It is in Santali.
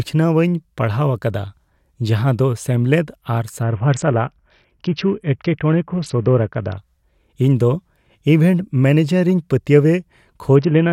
ᱵᱤᱪᱷᱚᱱᱟᱣᱤᱧ ᱯᱟᱲᱦᱟᱣ ᱟᱠᱟᱫᱟ ᱡᱟᱦᱟᱸ ᱫᱚ ᱥᱮᱢᱞᱮᱫ ᱟᱨ ᱥᱟᱨᱵᱷᱟᱨ ᱥᱟᱞᱟᱜ ᱠᱤᱪᱷᱩ ᱮᱴᱠᱮᱴᱚᱲᱮ ᱠᱚ ᱥᱚᱫᱚᱨ ᱟᱠᱟᱫᱟ ᱾ ᱤᱧ ᱫᱚ ᱤᱵᱷᱮᱱᱴ ᱢᱮᱹᱱᱮᱡᱟᱨ ᱤᱧ ᱯᱟᱹᱛᱭᱟᱹᱣᱮ ᱠᱷᱚᱡ ᱞᱮᱱᱟ